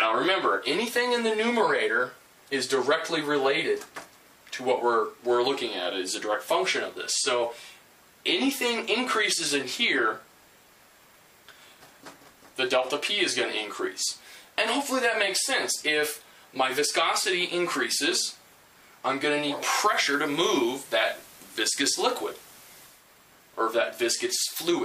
Now remember, anything in the numerator is directly related to what we're, we're looking at. It is a direct function of this. So anything increases in here, the delta P is going to increase. And hopefully that makes sense. If my viscosity increases, I'm going to need more pressure to move that viscous liquid or that viscous fluid.